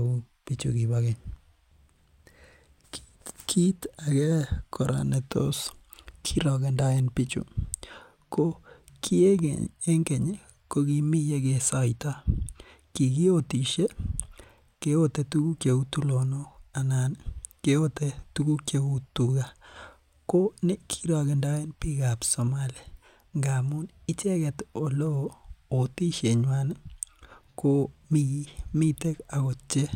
kou chukibo keny, kiit age kora netos kirogendoen bichu ko kii en keny ii kokimi yekesoito, kigiyotisie keyote tulonok anan keote tuguk cheu tuga ko kirogendoen bikab Somalia ngamun icheget oleo otisienywan ii miten che okot